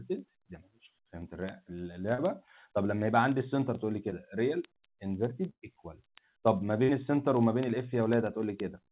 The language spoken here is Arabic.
ديمينيشد فهمت اللعبه طب لما يبقى عندي السنتر تقول لي كده ريال انفيرتد ايكوال طب ما بين السنتر وما بين الاف يا اولاد هتقول لي كده